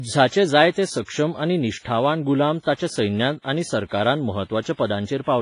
मुइझाचे जायते सक्षम आनी निश्ठावान गुलाम ताच्या सैन्यांत आनी सरकारांत म्हत्वाच्या पदांचेर पावले.